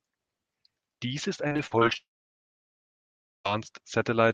Dies ist eine vollständige Advanced Satellite